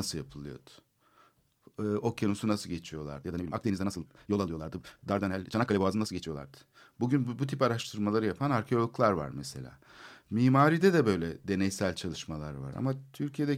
nasıl yapılıyordu? e, okyanusu nasıl geçiyorlardı ya da ne bileyim Akdeniz'de nasıl yol alıyorlardı, Dardanel, Çanakkale Boğazı'nı nasıl geçiyorlardı. Bugün bu, bu tip araştırmaları yapan arkeologlar var mesela. Mimaride de böyle deneysel çalışmalar var ama Türkiye'deki